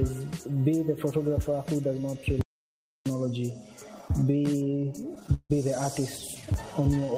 is be the photographer who does not rely technology. Be be the artist on your